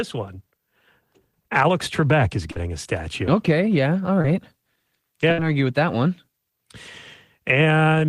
this one. Alex Trebek is getting a statue. Okay, yeah, all right. Yeah. Can't argue with that one. And